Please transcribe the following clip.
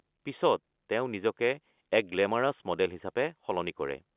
পিছত তেওঁ নিজকে এক গ্ল্যামাৰাচ মডেল হিচাপে সলনি কৰে।